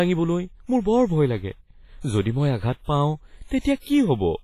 দাঙিবলৈ মোৰ বৰ ভয় লাগে। যদি মই আঘাত পাওঁ তেতিয়া কি হ’ব?